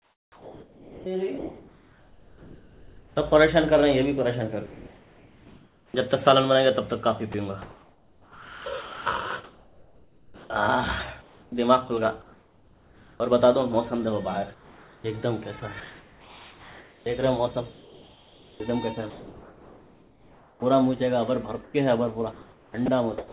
सब परेशान कर रहे हैं ये भी परेशान कर रही है जब तक सालन बनाएगा तब तक काफ़ी पीऊंगा दिमाग खुल और बता दो मौसम देखो बाहर एकदम कैसा है देख रहे हो मौसम एकदम कैसा है मौसम पूरा मुँह अबर भर के है अबर पूरा ठंडा मौसम